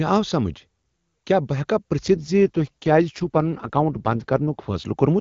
آو سمجھ۔ کیا بہٕ ہؠکہٕ پرژھتھ ز تۄہِہ کیٛازِ چھ پنن اکاونٹ بنٛد کرنک فٲصلہٕ کوٚرمت۔